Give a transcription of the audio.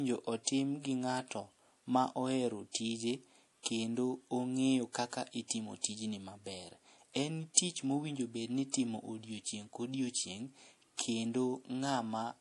otim gi ng'ato ma ohero tije kendo ong'eyo kaka itimo tijni maber. En tich mowinjo bedni itimo odiochieng' kodiochieng', kendo ng'ama